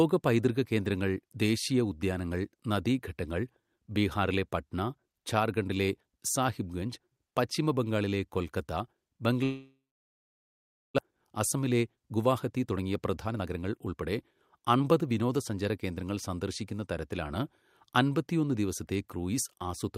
ലോക പൈതൃക കേന്ദ്രങ്ങൾ, ദേശീയ ഉദ്യാനങ്ങൾ, നദീഘട്ടങ്ങൾ, ബിഹാറിലെ പട്ന, ഝാർഖണ്ഡിലെ സാഹിബ്ഗഞ്ച്, പശ്ചിമ ബംഗാളിലെ കൊൽക്കത്ത, അസമിലെ ഗുവാഹത്തി തുടങ്ങിയ പ്രധാന നഗരങ്ങൾ ഉൾപ്പെടെ അമ്പത് വിനോദസഞ്ചാരകേന്ദ്രങ്ങൾ സന്ദർശിക്കുന്ന തരത്തിലാണ് അമ്പത്തിയൊന്ന് ദിവസത്തെ ക്രൂയിസ് ആസൂത്രണം